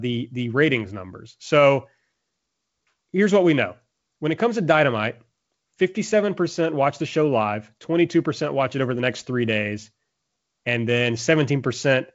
the the ratings numbers. So, here's what we know. When it comes to Dynamite, 57% watch the show live, 22% watch it over the next 3 days, and then 17%